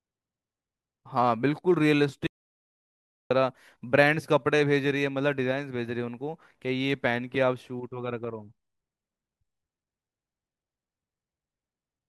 हाँ बिल्कुल रियलिस्टिक वगैरह ब्रांड्स कपड़े भेज रही है मतलब डिजाइन भेज रही है उनको कि ये पहन के आप शूट वगैरह करो